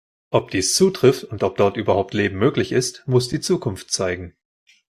Ob dies zutrifft und ob dort überhaupt Leben möglich ist, muss die Zukunft zeigen.